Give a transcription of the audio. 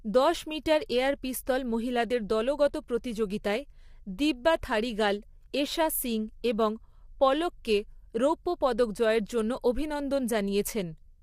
দশ metre air pistol মহিলাদের দলগত প্রতিযোগিতায় দিব্যা থাড়িগাল, এশা সিং এবং পলককে রৌপ্য পদক জয়ের জন্য অভিনন্দন জানিয়েছেন।